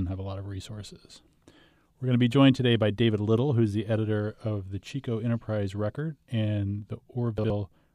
have a lot of resources. We're going to be joined today by David Little, who's the editor of the Chico Enterprise Record and the Oroville